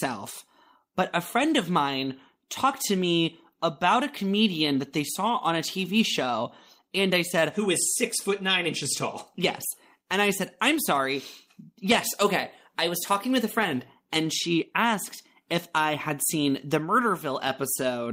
myself, but a friend of mine talked to me about a comedian that they saw on a TV show. And I said, Who is six foot nine inches tall? Yes. And I said, I'm sorry. Yes, okay. I was talking with a friend and she asked if I had seen the Murderville episode